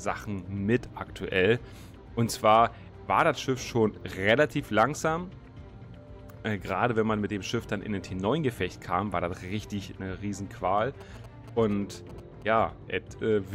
Sachen mit aktuell. Und zwar war das Schiff schon relativ langsam. Äh, gerade wenn man mit dem Schiff dann in den T9-Gefecht kam, war das richtig eine Riesenqual. Und ja, es äh,